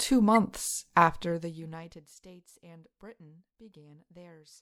two months after the United States and Britain began theirs.